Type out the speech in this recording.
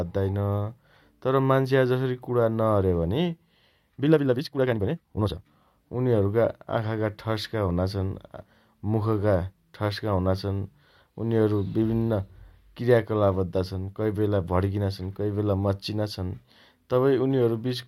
अद्दाइन । तर, मान्छ्या जसरी कुणा नअर्यापनी बिल्लाबिल्लाबीच कुणाकानी भने हुनोछ । उनीहरूका आँखाका ठस्का हुना छन् । मुखका ठस्का हुना छन् । उनीहरू विभिन्न क्रियाकलाप अद्दा छन् । कैबेला भड्किना छन् । कैबेला मच्चिना छन् । तबै उनीहरूबीच